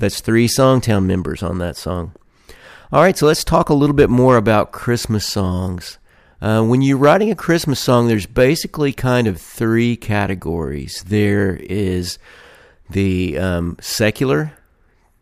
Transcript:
that's three Songtown members on that song. All right, so let's talk a little bit more about Christmas songs. Uh, when you're writing a Christmas song, there's basically kind of three categories. There is the um, secular